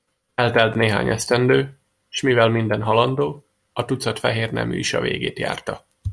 Eltelt néhány esztendő, s mivel minden halandó, a tucat fehérnemű is a végét járta.